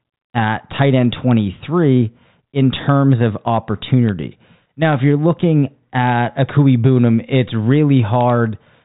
at tight end 23 in terms of opportunity. Now, if you're looking at a Okwuegbunam, it's really hard